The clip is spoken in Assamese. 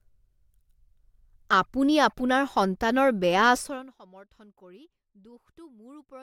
আপুনি আপোনাৰ সন্তানৰ বেয়া আচৰণ সমৰ্থন কৰি দোষটো মোৰ ওপৰত